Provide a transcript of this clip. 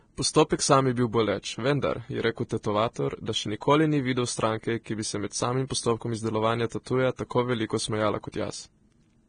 Postopek sam je bil boleč, vendar je rekel tetovator, da še nikoli ni videl stranke, ki bi se med samim postopkom izdelovanja tatuja tako veliko smejala kot jaz.